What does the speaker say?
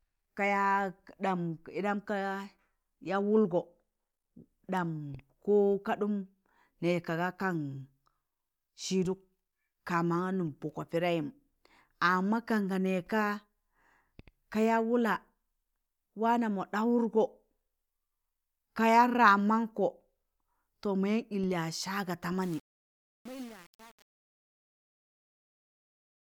Kaayag ɗam- iɗam ka yaa wụlgọ ɗam ko ka ɗụm nẹẹ kaaga kan sịdụk kamanụm pụkọ pẹdẹị yụm, amma kaan ga nẹẹg ka ka yaa wụla waana ma ɗawụtgọ kayan ram manko to mayan ịl yaịz saaga ta mannị ma ịl yaịz saaga ta man daịjẹ to mụm mawụtọ